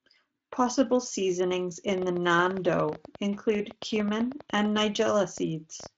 Possible seasonings in the naan dough include cumin and nigella seeds.